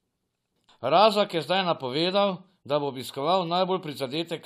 Razak je zdaj napovedal, da bo obiskal najbolj prizadete